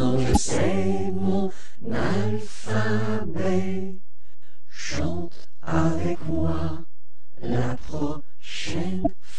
je sais mon alphabet. Chante avec moi.